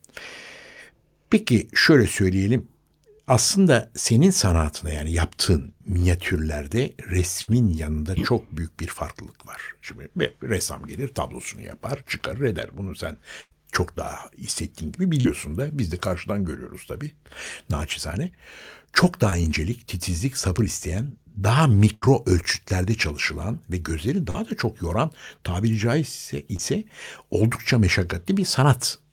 Peki şöyle söyleyelim aslında senin sanatına yani yaptığın minyatürlerde resmin yanında çok büyük bir farklılık var. Şimdi bir ressam gelir tablosunu yapar çıkarır eder. Bunu sen çok daha hissettiğin gibi biliyorsun da biz de karşıdan görüyoruz tabii naçizane. Çok daha incelik, titizlik, sabır isteyen, daha mikro ölçütlerde çalışılan ve gözleri daha da çok yoran tabiri caizse ise oldukça meşakkatli bir sanat.